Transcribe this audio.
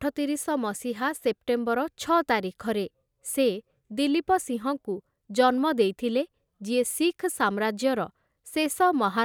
ଅଠତିରିଶ ମସିହା ସେପ୍ଟେମ୍ବର ଛଅ ତାରିଖରେ ସେ ଦିଲ୍ଲୀପ ସିଂହଙ୍କୁ ଜନ୍ମ ଦେଇଥିଲେ, ଯିଏ ଶିଖ ସାମ୍ରାଜ୍ୟର ଶେଷ